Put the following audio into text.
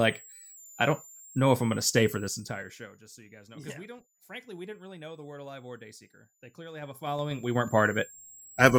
like, I don't know if I'm going to stay for this entire show. Just so you guys know, because yeah. we don't. Frankly, we didn't really know the word alive or Dayseeker. They clearly have a following. We weren't part of it. I have a